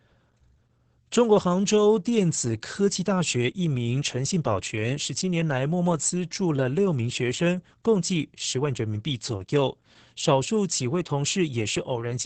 中国杭州电子科技大学一名诚信保全，十七年来默默资助了六名学生，共计十万人民币左右。少数几位同事也是偶然